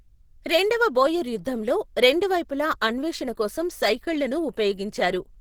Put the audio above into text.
రెండవ బోయర్ యుద్ధంలో, రెండు వైపులా అన్వేషణ కోసం సైకిళ్లను ఉపయోగించారు.